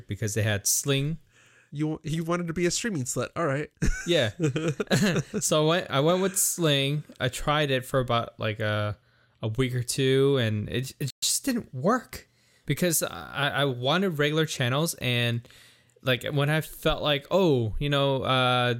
because they had Sling. You you wanted to be a streaming slut, all right? yeah. so I went I went with Sling. I tried it for about like a a week or two, and it it just didn't work because I I wanted regular channels and like when I felt like, oh, you know, uh,